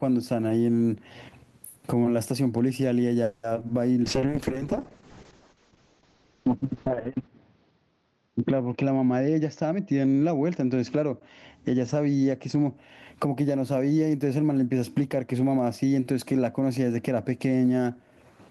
Cuando están ahí en, como en la estación policial y ella va y se lo enfrenta. Ujú. Claro, porque la mamá de ella estaba metida en la vuelta, entonces, claro, ella sabía que su, mo- como que ya no sabía, y entonces el man le empieza a explicar que su mamá así, entonces que la conocía desde que era pequeña